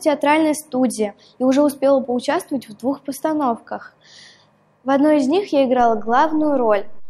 театральной студии и уже успела поучаствовать в двух постановках. В одной из них я играла главную роль.